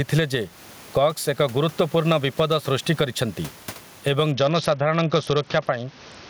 କହିଥିଲେ ଯେ କକ୍ସ୍ ଏକ ଗୁରୁତ୍ୱପୂର୍ଣ୍ଣ ବିପଦ ସୃଷ୍ଟି କରିଛନ୍ତି ଏବଂ ଜନସାଧାରଣଙ୍କ ସୁରକ୍ଷା ପାଇଁ